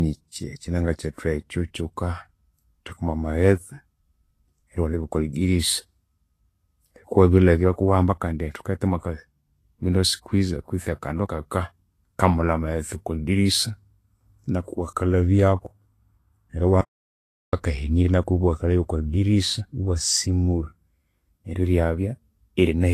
ekyi ekyinanga kyethu ekyu, ekyaghukathekamu amaghetse neryo iwalhabya okwalidirisa. Ghukabya wabirilhabyaku iwahamba akandi thuketamu aka window squeezer kwitsi akandu akakakamulha amaghestse okwidirisa naku iwakalhabyaku neryo iwahamba akahenirye naku iwakalhabya okwalidirisa isasimura. Neryo iryaba